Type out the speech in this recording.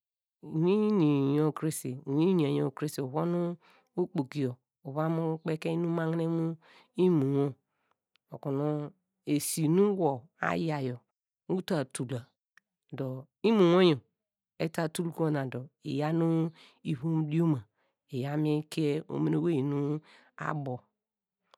inwin ini yor krese, uwon unya yor krese dor uvon okpoki yor uva mu kpeke inum magnem mu imo wor okunu esi nu wor aya yor uta tul la dor imo wor yor eta tul kwo na dor iyaw nu ivom dioma iyaw mi kie omini owey nu abo,